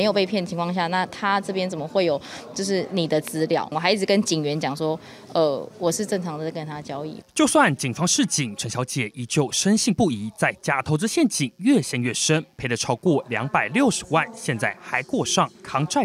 有被骗情况下，那他这边怎么会有就是你的资料？”我还一直跟警员讲说：“呃，我是正常的跟他交易。”就算警方示警，陈小姐依旧深信不疑，在假投资陷阱越陷越深，赔了超过两百六十万，现在还过上扛债